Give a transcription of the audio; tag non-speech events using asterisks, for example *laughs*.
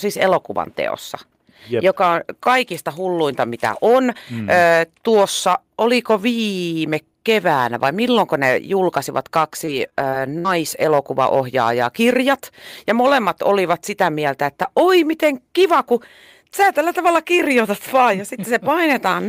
siis elokuvan teossa. Jep. joka on kaikista hulluinta, mitä on. Mm. Ö, tuossa, oliko viime keväänä vai milloinko ne julkaisivat kaksi naiselokuvaohjaajaa kirjat. Ja molemmat olivat sitä mieltä, että oi miten kiva, kun sä tällä tavalla kirjoitat vaan ja sitten se *laughs* painetaan